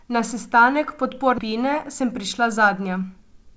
Na sestanek podporne skupine sem prišla zadnja.